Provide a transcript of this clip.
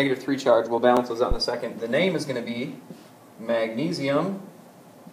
negative 3 charge. We'll balance those out in a second. The name is going to be magnesium